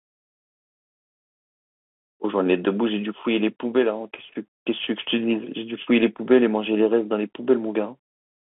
Oh, j'en ai deux bouts, j'ai dû fouiller les poubelles. hein. Qu'est-ce que, qu'est-ce que je te dis? J'ai dû fouiller les poubelles et manger les restes dans les poubelles, mon gars.